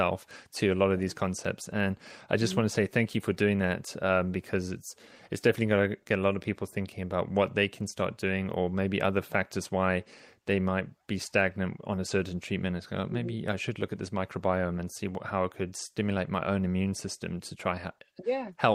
myself to a lot of these concepts and i just mm-hmm. want to say thank you for doing that um, because it's it's definitely going to get a lot of people thinking about what they can start doing or maybe other factors why they might be stagnant on a certain treatment it's going, maybe mm-hmm. i should look at this microbiome and see what, how i could stimulate my own immune system to try ha- yeah. help